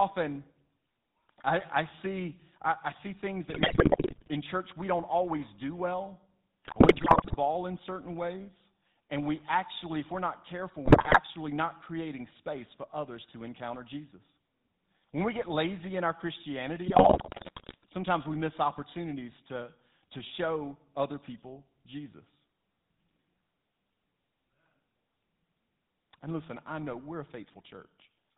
often I, I see, I, I see things that maybe in church we don't always do well, or we drop the ball in certain ways. And we actually, if we're not careful, we're actually not creating space for others to encounter Jesus. When we get lazy in our Christianity, y'all, sometimes we miss opportunities to, to show other people Jesus. And listen, I know we're a faithful church.